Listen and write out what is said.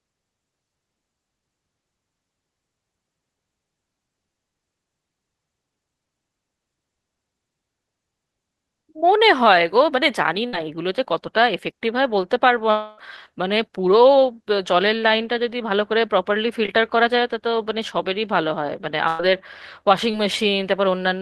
মনে হয় গো মানে জানি না এগুলো যে কতটা এফেক্টিভ হয় বলতে পারবো মানে পুরো ব- জলের লাইনটা যদি ভালো করে প্রপারলি ফিল্টার করা যায় তা তো মানে সবেরই ভালো হয় মানে আমাদের ওয়াশিং মেশিন তারপর অন্যান্য